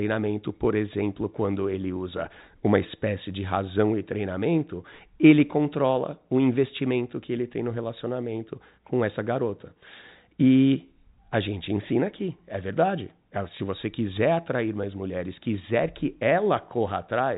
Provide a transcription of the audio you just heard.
treinamento, por exemplo, quando ele usa uma espécie de razão e treinamento, ele controla o investimento que ele tem no relacionamento com essa garota. E a gente ensina aqui, é verdade. É, se você quiser atrair mais mulheres, quiser que ela corra atrás,